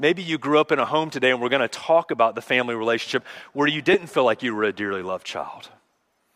Maybe you grew up in a home today, and we're going to talk about the family relationship where you didn't feel like you were a dearly loved child.